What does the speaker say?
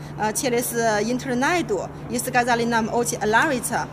呃，切的是英特尔难度，伊是格扎里南欧奇 l e r t